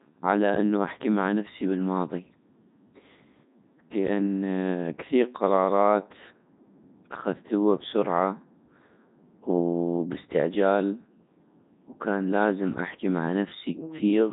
على أنو احكي مع نفسي بالماضي - لان كثيغ قرارات اخذتوها بسرعة وباستعجال وكان لازم احكي مع نفسي كثيغ